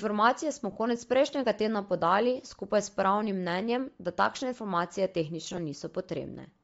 Informacije smo konec prejšnjega tedna podali, skupaj s pravnim mnenjem, da takšne informacije tehnično niso potrebne.